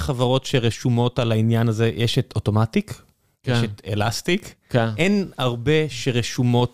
חברות שרשומות על העניין הזה, יש את אוטומטיק, כן. יש את אלסטיק, כן. אין הרבה שרשומות